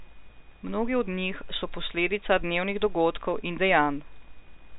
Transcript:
Mnogi od njih so posledica dnevnih dogodkov in dejanj.